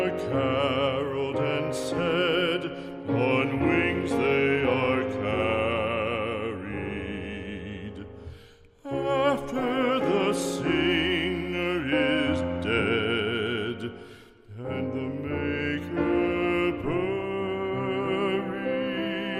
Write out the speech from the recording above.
caroled and said, on wings they are carried. After the singing, and the Maker